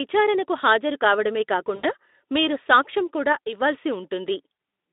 విచారణకు హాజరు కావడమే కాకుండా, మీరు సాక్ష్యం కూడా ఇవ్వాల్సి ఉంటుంది.